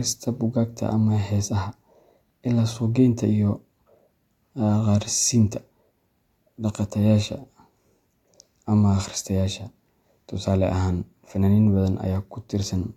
saarista buugaagta ama heesaha, ilaa suuq-geynta iyo gaarsiinta dhagaystayaasha ama akhristayaasha. Tusaale ahaan, fanaaniin badan ayaa ku tiirsan